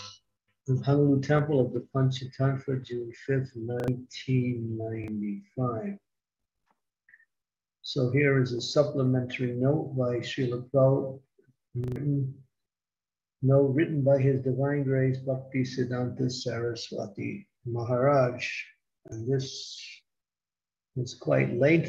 the Honolulu Temple of the Panchatattva, June 5th, 1995. So here is a supplementary note by Srila Prabhupada, written, note written by His Divine Grace Bhakti Siddhanta Saraswati Maharaj. And this is quite lengthy,